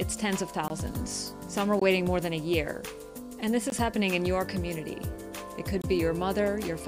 it's tens of thousands. Some are waiting more than a year. And this is happening in your community. It could be your mother, your